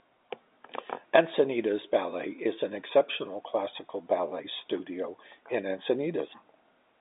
Encinitas Ballet is an exceptional classical ballet studio in Encinitas.